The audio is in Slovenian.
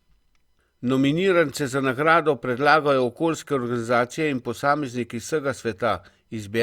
Nominirance za nagrado predlagajo okoljske organizacije in posamezniki z vsega sveta, izbere